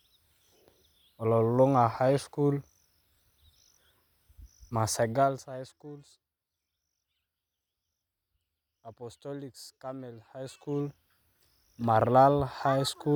olulunga highschool, maasai girls high school, marlal highschool,